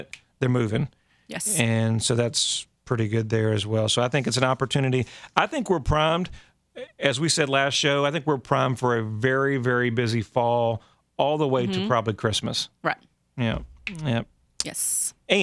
it, they're moving. Yes. And so that's pretty good there as well. So I think it's an opportunity. I think we're primed as we said last show, I think we're primed for a very, very busy fall all the way mm-hmm. to probably Christmas. Right. Yeah. Yeah. Yes.